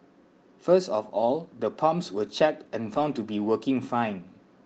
first of all the pumps were checked and found to be working fine